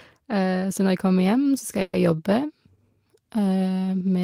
Så når jeg kommer hjem, så skal jeg jobbe